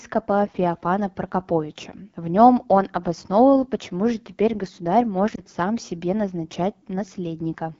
Феофана Прокоповича. В нем он обосновывал, почему же теперь государь может сам себе назначать наследника.